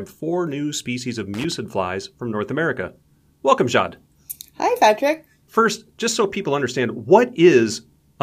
four new species of muscid flies from North America. Welcome, Jade. Hi, Patrick. First, just so people understand, what is